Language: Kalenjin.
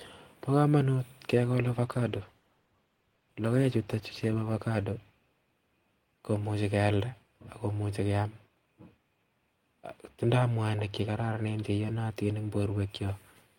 Bo komonut kegool avocado, logoekchuton bo avocado kimuchi kialda ak kimuchi kiam, tindo mwanik chekororonen ako cheiyonotin en borwekyok